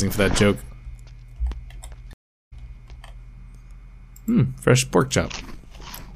for that joke. Hmm, fresh pork chop.